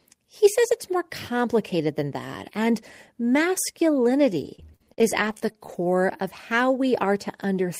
he says it's more complicated than that, and masculinity is at the core of how we are to